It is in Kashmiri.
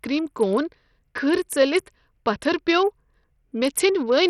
کون کھٕر ژٔلتھ پتھر پیوٚو مےٚ ژھیٚنۍ وٲنج۔